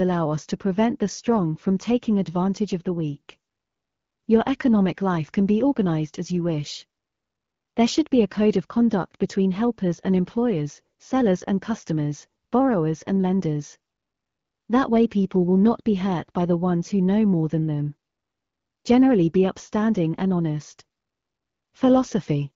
allow us to prevent the strong from taking advantage of the weak. Your economic life can be organized as you wish. There should be a code of conduct between helpers and employers, sellers and customers, borrowers and lenders. That way, people will not be hurt by the ones who know more than them. Generally, be upstanding and honest. Philosophy